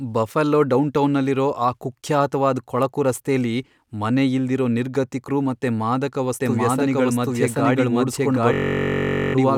Buffalo ಡೌನ್ಟೌನಲ್ಲಿರೋ ಆ ಕುಖ್ಯಾತ್ವಾದ್ ಕೊಳಕು ರಸ್ತೆಲಿ ಮನೆ ಇಲ್ದಿರೋ ನಿರ್ಗತಿಕ್ರು ಮತ್ತೆ ಮಾದಕವಸ್ತು ವ್ಯಸನಿಗಳ್ ಮಧ್ಯೆ ಗಾಡಿ ಓಡುಸ್ಕೊಂಡ್ ಬರುವಾಗ